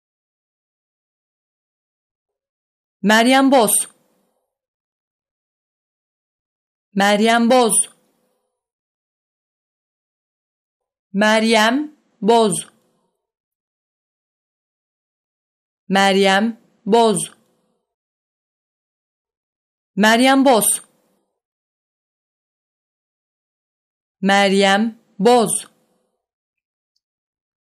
Meryem Boz Meryem Boz Meryem Boz Meryem Boz Meryem Boz Meryem Boz